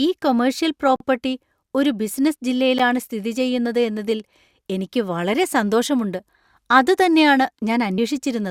ഈ commercial property ഒരു business ജില്ലയിലാണ് സ്ഥിതിചെയ്യുന്നത് എന്നതിൽ എനിക്ക് വളരെ സന്തോഷമുണ്ട്. അതുതന്നെയാണ് ഞാൻ അന്വേഷിച്ചിരുന്നത്.